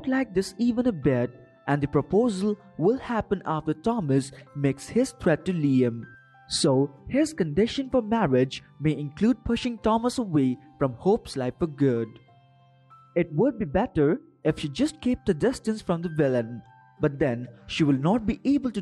like this even a bit, and the proposal will happen after Thomas makes his threat to Liam. So, his condition for marriage may include pushing Thomas away from Hope's life for good. It would be better if she just kept the distance from the villain but then she will not be able to